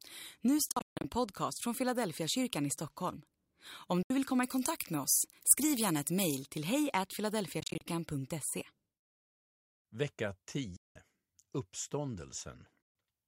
Nu startar en podcast från Philadelphia kyrkan i Stockholm. Om vill komma i kontakt med oss, skriv gärna ett mejl till hejfiladelfiakyrkan.se. Vecka 10 Uppståndelsen